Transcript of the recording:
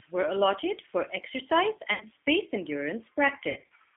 were allotted for exercise and space endurance practice.